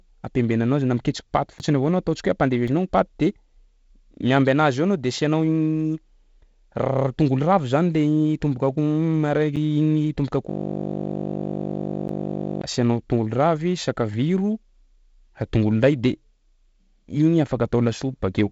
ampembenanao izy na miketsiky paty fotsiny avao anao ataontsika hoe ampandevezinao ny paty de miamby anazy eo anao de asianao r- tongolo ravy zany le gny tombok'akoho marary ny tombok'akoho asianao tongolo ravy, sakaviro, a- tongolo lay de iny afaka atao lasopy bakeo.